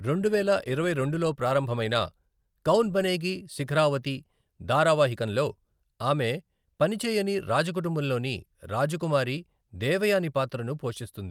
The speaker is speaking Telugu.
రెండువేల ఇరవై రెండులో ప్రారంభమైన కౌన్ బనేగీ శిఖరావతి ధారావాహికంలో ఆమె పనిచేయని రాజ కుటుంబంలోని రాజకుమారి దేవయాని పాత్రను పోషిస్తోంది.